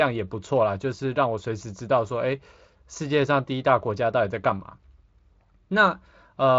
样也不错啦，就是让我随时知道说，诶，世界上第一大国家到底在干嘛。那